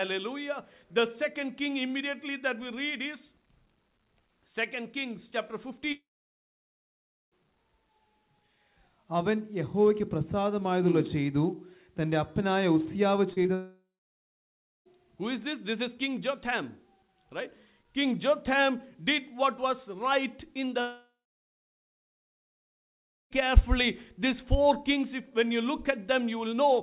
Hallelujah. The second king immediately that we read is Second Kings chapter 15 അവൻ യഹോവയ്ക്ക് പ്രസാദമായതുള്ള ചെയ്തു തന്റെ അപ്പനായ ഉസിയാവ് ചെയ്ത Who is this? This is King Jotham, right? King Jotham did what was right in the carefully. These four kings, if when you look at them, you will know.